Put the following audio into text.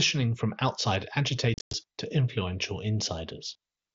transitioning from outside agitators to influential insiders.